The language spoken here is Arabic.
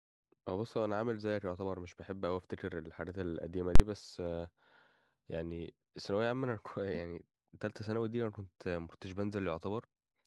أه بص هو أنا عامل زيك يعتبر مش بحب أوي أفتكر الحاجات القديمة دي بس آه يعني الثانوية عامة أنا كو- يعني تالتة ثانوي دي أنا كنت آه، مكنتش بنزل يعتبر